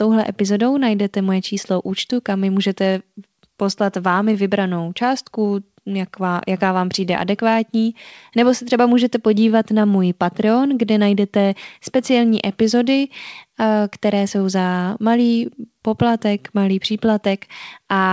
touhle epizodou najdete moje číslo účtu, kam mi můžete poslat vámi vybranou částku, jaká, jaká vám přijde adekvátní, nebo se třeba můžete podívat na můj Patreon, kde najdete speciální epizody, eh, které jsou za malý poplatek, malý příplatek a